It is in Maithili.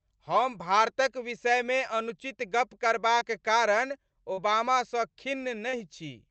हम भारतक विषयमे अनुचित गप करबाक कारण ओबामा सँ खिन्न नहि छी।